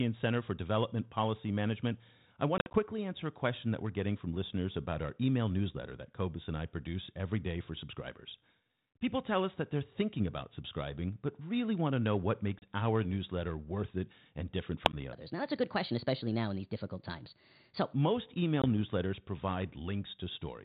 Center for Development Policy Management, I want to quickly answer a question that we're getting from listeners about our email newsletter that Cobus and I produce every day for subscribers. People tell us that they're thinking about subscribing, but really want to know what makes our newsletter worth it and different from the others. Now, that's a good question, especially now in these difficult times. So, most email newsletters provide links to stories,